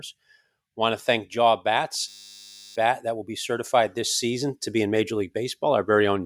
Want to thank Jaw Bats, bat that will be certified this season to be in Major League Baseball. Our very own